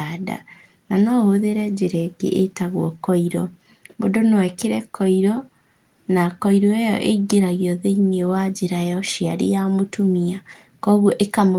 nda. Na no ũhũthĩre njĩra ĩngĩ ĩtagwo koiro, mũndũ no ekĩre koiro na koiro ĩyo ĩngĩragio thĩiniĩ wa njĩra ya ũciari ya mutumia koguo